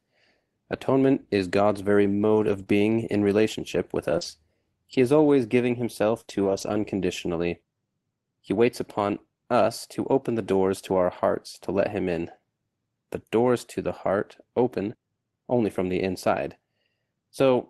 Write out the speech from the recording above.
Atonement is God's very mode of being in relationship with us. He is always giving himself to us unconditionally. He waits upon us to open the doors to our hearts to let Him in. The doors to the heart open only from the inside. So